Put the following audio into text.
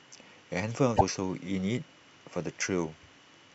A handful of also in IT for the thrill